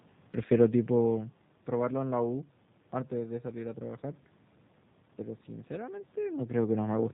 prefiero tipo probarlo en la U antes de salir a trabajar. Pero sinceramente no creo que no me